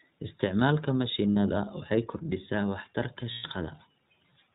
Isticmaalka mashiinada waxay kordhisaa waxtarka shaqada.